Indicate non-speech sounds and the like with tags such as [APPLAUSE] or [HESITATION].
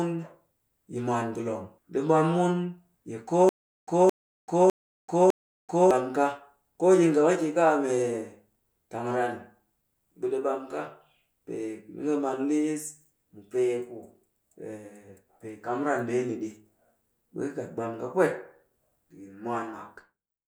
mun yi mwaan ngulong. Ɗi ɓam mun yi koo ɓam ka. Koo yi nga a ki ka a mee tang ran, ɓe ɗi ɓam ka. Pee ni ka man liis mu pee ku [HESITATION] pee kam ran ndeeni ɗi. Ɓe ka kat ɓam ka pwet ɗikin mwaan mak.